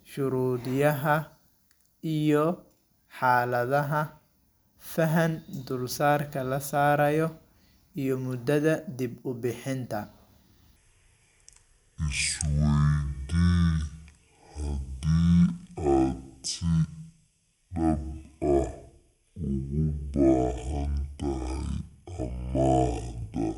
shuruudyaha iyo xaaladhaha, faham dulsaarka la saarayo, iyo muddadha dib u bixinta. Is weydii haddii aad si dhab ah ugu baahantahay amaahda,